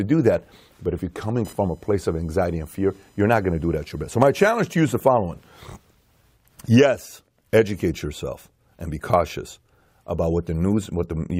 do that. But if you're coming from a place of anxiety and fear, you're not going to do that your best. So my challenge to you is the following. Yes, educate yourself and be cautious about what the news, what the you